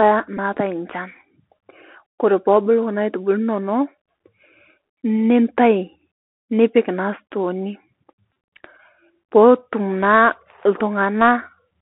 naa natai shaan, kore pobulo kunaa haitubulo inonoo nitai nipik naa storeni potum naa tung'ana